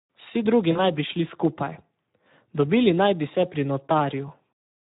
Vsi drugi naj bi šli skupaj, dobili naj bi se pri notarju.